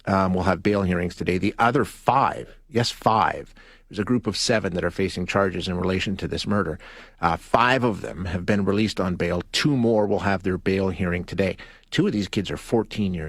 Um, will have bail hearings today. The other five, yes, five, there's a group of seven that are facing charges in relation to this murder. Uh, five of them have been released on bail. Two more will have their bail hearing today. Two of these kids are 14 years